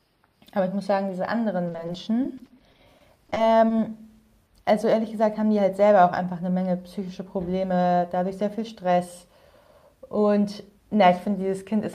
Aber ich muss sagen, diese anderen Menschen, ähm, also ehrlich gesagt, haben die halt selber auch einfach eine Menge psychische Probleme, dadurch sehr viel Stress. Und na, ich finde, dieses Kind ist